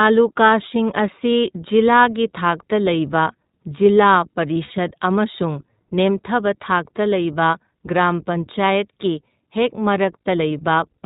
ꯇꯥꯂꯨꯀꯥꯁꯤꯡ ꯑꯁꯤ ꯖꯤꯂꯥꯒꯤ ꯊꯥꯛꯇ ꯂꯩꯕ ꯖꯤꯜꯂꯥ ꯄꯔꯤꯁꯗ ꯑꯃꯁꯨꯡ ꯅꯦꯝꯊꯕ ꯊꯥꯛꯇ ꯂꯩꯕ ꯒ꯭ꯔꯥꯝ ꯄꯟꯆꯥꯌꯠꯀꯤ ꯍꯦꯛ ꯃꯔꯛꯇ ꯂꯩꯕ